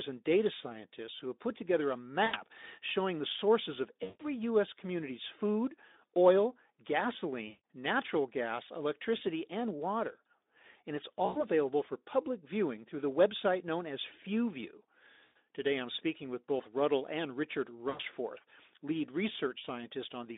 and data scientists who have put together a map showing the sources of every U.S. community's food, oil, gasoline, natural gas, electricity, and water. And it's all available for public viewing through the website known as FewView. Today I'm speaking with both Ruddell and Richard Rushforth, lead research scientist on the